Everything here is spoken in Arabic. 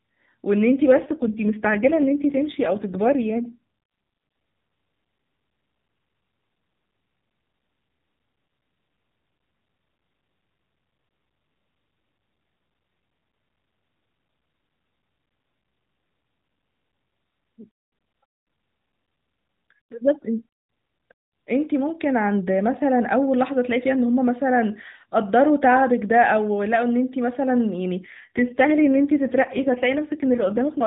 وان انت بس كنتي مستعجلة ان انت تمشي او تكبري يعني بالظبط انتي ممكن عند مثلا اول لحظه تلاقي فيها ان هما مثلا قدروا تعبك ده او لقوا ان انتي مثلا يعني تستاهلي ان انتي تترقي فتلاقي نفسك ان اللي قدامك